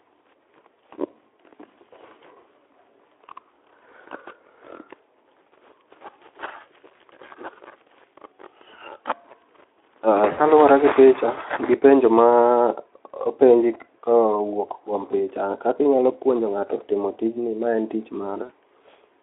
Kaluore gi picha gi penjo mopenji kowuok kuom picha, kaka inyalo puonjo ng'ato timo tijni, ma en tich mar